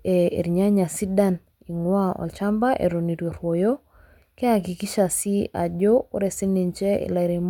ilnyanya sidan inguaa olchamba aton eitu erroyo, keakikisha sii ajo ore sii ninje ilairemok